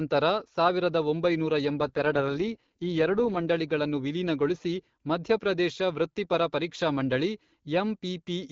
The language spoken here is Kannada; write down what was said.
ನಂತರ, ಸಾವಿರದ ಒಂಬೈನೂರ ಎಂಬತ್ತೆರಡರಲ್ಲಿ, ಈ ಎರಡೂ ಮಂಡಳಿಗಳನ್ನು ವಿಲೀನಗೊಳಿಸಿ ಮಧ್ಯಪ್ರದೇಶ ವೃತ್ತಿಪರ ಪರೀಕ್ಷಾ ಮಂಡಳಿ, ಎಂಪಿಪಿಇಬಿ,